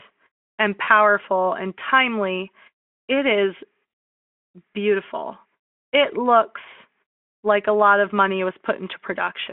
and powerful and timely, it is beautiful. It looks like a lot of money was put into production.